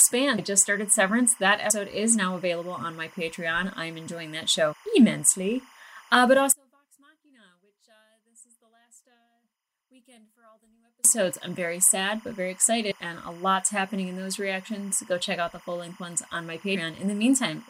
Expanse. just started Severance. That episode is now available on my Patreon. I'm enjoying that show immensely. Uh, but also Vox Machina, which uh, this is the last uh, weekend for all the new episodes. I'm very sad, but very excited, and a lot's happening in those reactions. Go check out the full length ones on my Patreon. In the meantime,